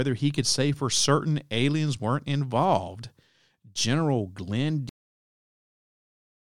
whether he could say for certain aliens weren't involved, General Glen